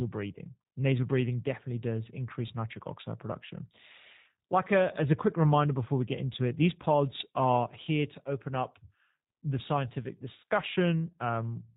breathing. Nasal breathing definitely does increase nitric oxide production. Like a, uh, as a quick reminder before we get into it, these pods are here to open up the scientific discussion. Um,